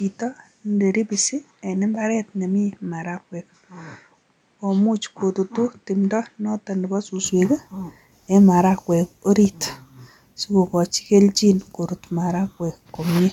chito neribisi en imbaret nemi marakwek, komuch kotutu timdo noto nebo suswek ii eng marakwek orit si kokochi kelchin korut marakwek komie.